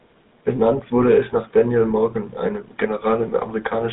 Benannt wurde es nach Daniel Morgan einem General im Amerikanischen